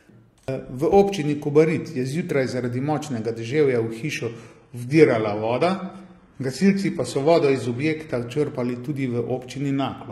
V občini Kobarid je zjutraj zaradi močnega deževja v hišo vdirala voda, gasilci pa so vodo iz objekta črpali tudi v občini Naklo.